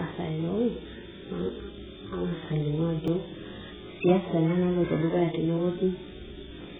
aasa tenewueji naa ang'as alimu ajo siasa ena naloito dukuya tenewueji